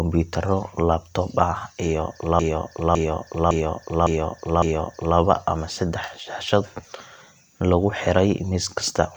kombiyuutarro laptop ah iyo laba ama saddex shaashadood lagu xidhay miis kasta.